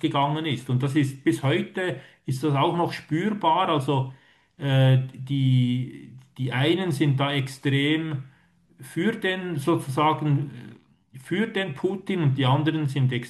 rausgegangen ist. Und das ist bis heute ist das auch noch spürbar. Also äh, die, die einen sind da extrem für den sozusagen. äh, für den Putin und die anderen sind